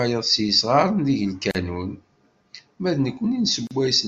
s yisɣaren deg lkanun ma d nekni nessewway s